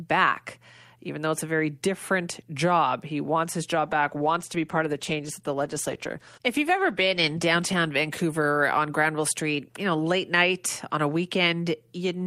back. Even though it's a very different job, he wants his job back, wants to be part of the changes at the legislature. If you've ever been in downtown Vancouver on Granville Street, you know, late night on a weekend, you